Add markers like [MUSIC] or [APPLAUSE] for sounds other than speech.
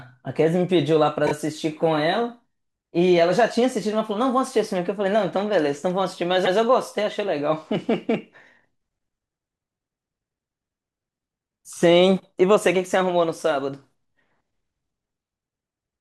a Kes me pediu lá pra assistir com ela. E ela já tinha assistido, mas falou: não, vou assistir esse filme aqui. Eu falei: não, então beleza, então vamos assistir. Mas eu gostei, achei legal. [LAUGHS] Sim. E você, o que que você arrumou no sábado?